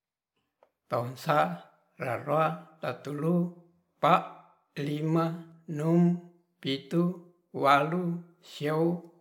Tounsa, rara, tatulung, ta' lima, num, pitu. walu, siau,